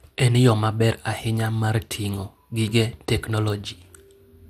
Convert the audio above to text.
En yo maber ahinya mar ting'o gige teknoloji.